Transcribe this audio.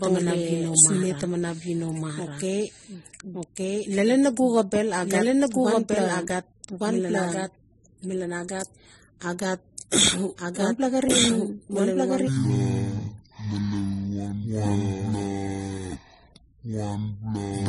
ngali sune taman a bia no mara okay lalan nugu xobel a gat wanpla xarin wanpla-wanpla